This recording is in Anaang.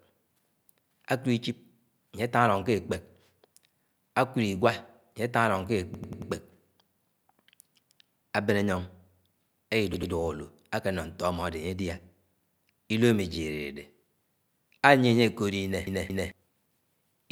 ákúd ichip anye átáng áloñg ke ékpèk ábén enyoñg álidúk allú akénó ntó ámọ énye ádia. Iló ámé ejied ádẽdẽ. Ányíe, añye ekodó inñe: